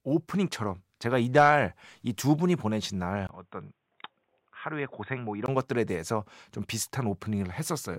오프닝처럼 제가 이달 이 두 분이 보내신 날 어떤 하루의 고생 뭐 이런 것들에 대해서 좀 비슷한 오프닝을 했었어요.